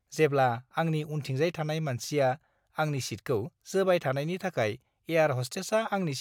जेब्ला आंनि उनथिंजाय थानाय मानसिया आंनि सीटखौ जोबाय थानायनि थाखाय एयार हस्टेसआ आंनि